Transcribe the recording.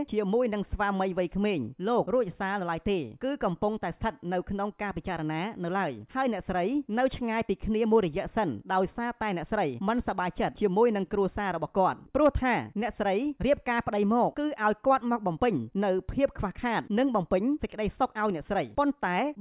ជាមួយនឹងស្វាមីវ័យក្មេងលោករួចសារឡើយទេគឺកំពុង តែស្ថិតនៅក្នុងការពិចារណានៅឡើយហើយអ្នកស្រីនៅឆ្ងាយពីគ្នាមួយរយៈសិនដោយសារតែអ្នកអ្នកស្រីមិនសប្បាយចិត្តជាមួយនឹងគ្រួសាររបស់គាត់ព្រោះថា អ្នកស្រីរៀបការប្តីមកគឺឲ្យគាត់មក បំពេញនៅភាពខ្វះខាតនិងបំពេញសេចក្តីសុខឲ្យអ្នកស្រីប៉ុន្តែ